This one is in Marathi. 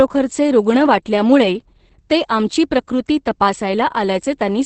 खरोखरचे रुग्ण वाटल्यामुळै ते आमची प्रकृती तपासायला आल्याचे त्यांनी